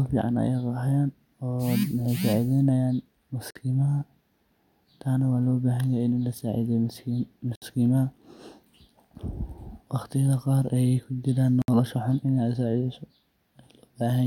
nacayan Aya sacetnayan maskimaha taana walobahanyahay ini lasacetheyoh maskimaha, waqdiyatha Qaar aykujiran nolosha sacethes Aya lobahanyahy.